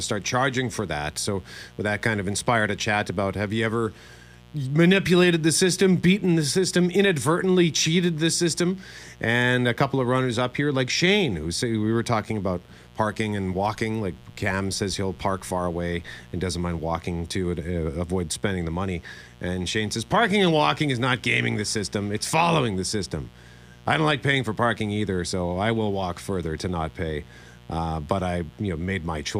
start charging for that. So, with that kind of inspired a chat about have you ever manipulated the system, beaten the system, inadvertently cheated the system, and a couple of runners up here like Shane, who say we were talking about parking and walking. Like Cam says, he'll park far away and doesn't mind walking to uh, avoid spending the money. And Shane says, parking and walking is not gaming the system; it's following the system. I don't like paying for parking either, so I will walk further to not pay. Uh, but I you know made my